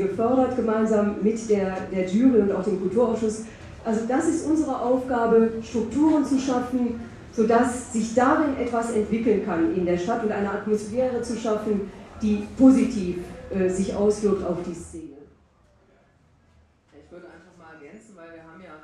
gefördert gemeinsam mit der, der Jury und auch dem Kulturausschuss. Also das ist unsere Aufgabe, Strukturen zu schaffen, sodass sich darin etwas entwickeln kann in der Stadt und eine Atmosphäre zu schaffen, die positiv äh, sich auswirkt auf die Szene. Ich würde einfach mal ergänzen, weil wir haben ja